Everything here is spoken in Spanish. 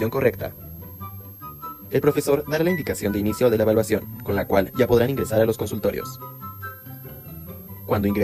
correcta el profesor dará la indicación de inicio de la evaluación, con la cual ya podrán ingresar a los consultorios. Cuando ingreses